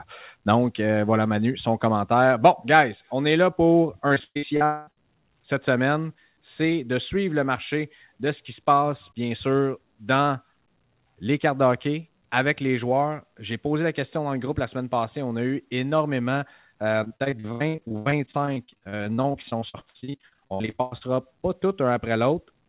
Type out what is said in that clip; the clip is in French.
Donc, voilà Manu, son commentaire. Bon, guys, on est là pour un spécial cette semaine. C'est de suivre le marché, de ce qui se passe, bien sûr, dans les cartes d'hockey avec les joueurs. J'ai posé la question dans le groupe la semaine passée. On a eu énormément, euh, peut-être 20 ou 25 euh, noms qui sont sortis. On les passera pas tous un après l'autre.